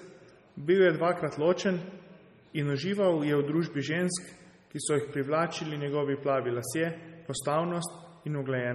bil je dvakrat ločen in užival je v družbi žensk, ki so jih privlačili njegovi plavi lasje, postavnost in uglajene